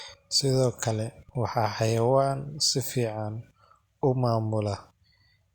Sidoo kale, waa xayawaan si fiican u maamula